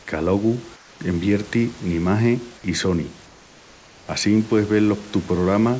que aluegu envierti en imagin i sonis. Assín, pueis vel los tus pogramas